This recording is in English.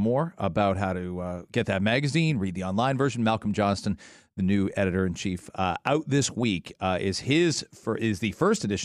more about how to uh, get that magazine, read the online version. Malcolm Johnston, the new editor in chief, uh, out this week uh, is his for is the first edition